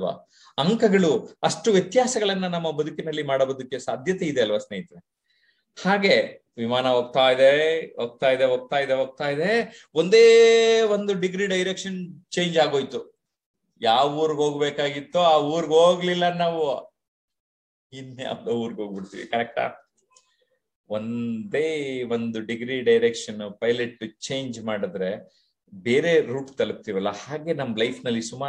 ಅಂಕಗಳು ಅಷ್ಟು ವ್ಯತ್ಯಾಸಗಳನ್ನ ನಮ್ಮ ಬದುಕಿನಲ್ಲಿ ಮಾಡೋದಕ್ಕೆ ಸಾಧ್ಯತೆ ಇದೆ ಅಲ್ವಾ ಸ್ನೇಹಿತರೆ ಹಾಗೆ ವಿಮಾನ ಹೋಗ್ತಾ ಇದೆ ಹೋಗ್ತಾ ಇದೆ ಹೋಗ್ತಾ ಇದೆ ಹೋಗ್ತಾ ಇದೆ ಒಂದೇ ಒಂದು ಡಿಗ್ರಿ ಡೈರೆಕ್ಷನ್ ಚೇಂಜ್ ಆಗೋಯ್ತು ಯಾವ ಊರ್ಗ್ ಹೋಗ್ಬೇಕಾಗಿತ್ತೋ ಆ ಊರ್ಗ್ ಹೋಗ್ಲಿಲ್ಲ ನಾವು ಇನ್ಯಾವ್ದೋ ಊರ್ಗ್ ಹೋಗ್ಬಿಡ್ತೀವಿ ಕರೆಕ್ಟಾ ಒಂದೇ ಒಂದು ಡಿಗ್ರಿ ಡೈರೆಕ್ಷನ್ ಪೈಲಟ್ ಚೇಂಜ್ ಮಾಡಿದ್ರೆ ಬೇರೆ ರೂಟ್ ತಲುಪ್ತೀವಲ್ಲ ಹಾಗೆ ನಮ್ಮ ಲೈಫ್ ನಲ್ಲಿ ಸುಮಾರು